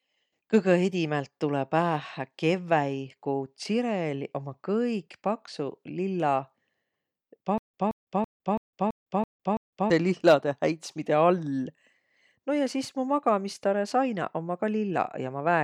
Kõgõ edimält tulõ päähä kevväi, ku tsireliq ommaq kõik paksuq lilla, lilladõ häitsmide all. No ja sis mu magamistarõ sainaq ommaq ka lillaq ja ma väega